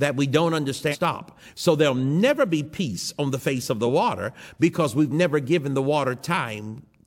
that we don't understand stop. So there'll never be peace on the face of the water because we've never given the water time